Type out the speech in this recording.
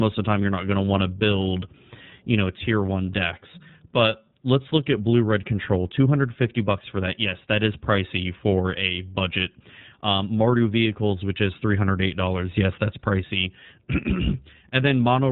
most of the time you're not going to want to build, you know, tier one decks, but let's look at Blue Red Control. 250 bucks for that. Yes, that is pricey for a budget. Um, Mardu Vehicles, which is $308. Yes, that's pricey. and then Mono